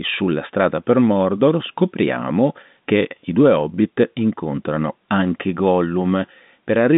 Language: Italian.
sulla strada per Mordor, scopriamo che i due hobbit incontrano anche Gollum, per